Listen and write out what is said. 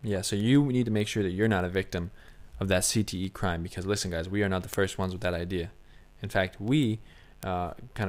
Yeah, so you need to make sure that you're not a victim of that CTE crime because listen, guys, we are not the first ones with that idea. In fact, we uh, kind